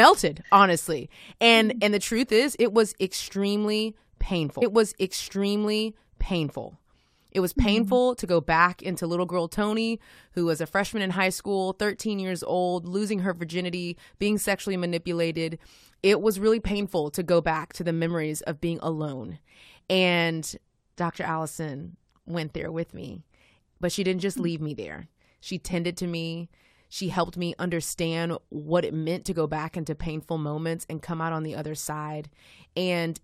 melted, honestly. And mm. and the truth is it was extremely painful. It was mm-hmm. painful to go back into little girl Toni, who was a freshman in high school, 13 years old, losing her virginity, being sexually manipulated. It was really painful to go back to the memories of being alone. And Dr. Alison went there with me, but she didn't just mm. leave me there. She tended to me. She helped me understand what it meant to go back into painful moments and come out on the other side. And